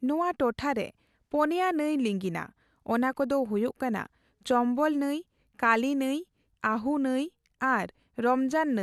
ᱱᱚᱣᱟ ᱴᱚᱴᱷᱟᱨᱮ ᱯᱚᱱᱭᱟ ᱱᱟᱹᱭ ᱞᱤᱸᱜᱤᱱᱟ, ᱚᱱᱟᱠᱚᱫᱚ ᱦᱳᱭᱳᱜ ᱠᱟᱱᱟ ᱪᱚᱢᱵᱚᱞ ᱱᱟᱹᱭ, ᱠᱟᱹᱞᱤ ᱱᱟᱹᱭ, ᱟᱹᱦᱩ ᱱᱟᱹᱭ ᱟᱨ ᱨᱚᱢᱡᱟᱱ